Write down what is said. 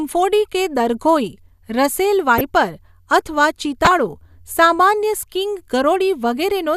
ભંફોડી કે દરઘોઈ, Russell viper અથવા ચિતાડો, સામાન્ય સ્કિંક ગરોળી વગેરેનો